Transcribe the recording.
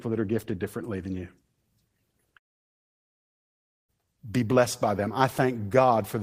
that are gifted differently than you. Be blessed by them. I thank God for the